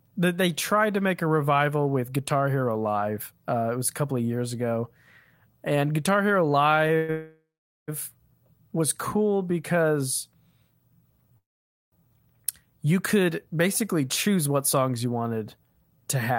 they tried to make a revival with Guitar Hero Live. Uh, it was a couple of years ago and Guitar Hero Live was cool because you could basically choose what songs you wanted to have